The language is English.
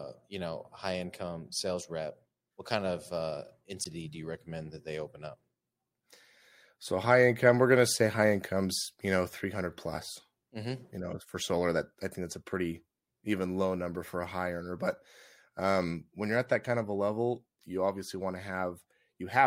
you know, high income sales rep what kind of uh, entity do you recommend that they open up? So high income, we're gonna say high incomes, you know, three hundred plus. Mm-hmm. You know, for solar, that I think that's a pretty even low number for a high earner. But um, when you're at that kind of a level, you obviously want to have you have